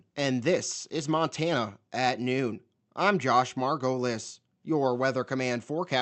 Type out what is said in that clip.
and this is Montana at noon. I'm Josh Margolis, your Weather Command forecast.